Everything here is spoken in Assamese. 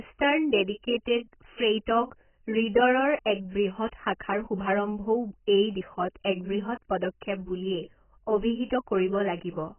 Eastern dedicated freight corridor ৰ এক বৃহত্ শাখাৰ শুভাৰম্ভও এই দিশত এক বৃহত্ পদক্ষেপ বুলিয়ে অভিহিত কৰিব লাগিব।